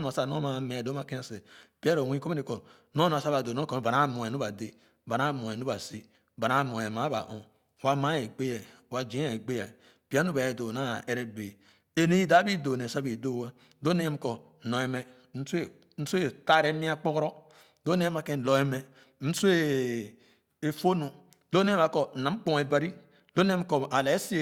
nu kɔ nua ama mya doo ama ken seh pya lo nwii kɔ mɛ nu ba dé ba naa muɛ nu ba si ba naa muɛ maa ba ɔɔ wa maa é gbe a wa zia é gbè pya nu bae doo naa ɛrɛ bee e nu i dap bi doo ne sa bi doo lo nee kɔ nuɛ mɛ m su ah msua a tarre mya kpoguro lo nee a kɔ mna on kpoa bari lo nee ma kɔ ale a sia